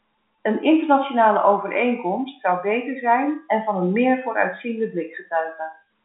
Een internationale overeenkomst zou beter zijn en van een meer vooruitziende blik getuigen.